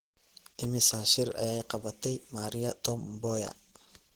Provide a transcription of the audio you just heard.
Imisa shir ayay qabatay Maria Tom Mboya?